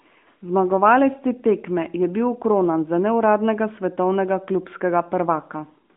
Zmagovalec te tekme je bil okronan za neuradnega svetovnega klubskega prvaka.